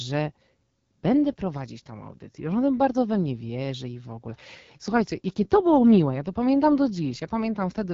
że będę prowadzić tą audycję. Już on tym bardzo we mnie wierzy i w ogóle. Słuchajcie, jakie to było miłe, ja to pamiętam do dziś. Ja pamiętam wtedy